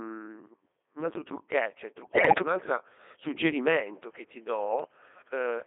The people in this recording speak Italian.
un altro trucchetto, cioè trucchetto, un altro suggerimento che ti do uh, è